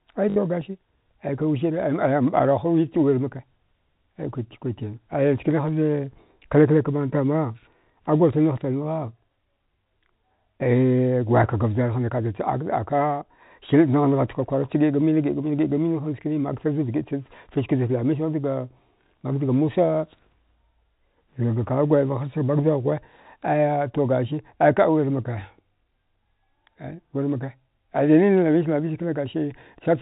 Aito gasi aika wisire a. a mbarauha kawir maka kwitin aya njkini hazii kliklak mantama agwarcha naghtar ngha ay wakaga vjarhanacha ikwa akda aka cha nghanghat kwakwara giga mine gigha minha makchazud fich kjach lamisa makdga musa zgaga kalakw gwaiva harchik mak jaughwe aya to gasi akaɗwir maka ae wirmaka ninlamis lamisa kna gasi sancha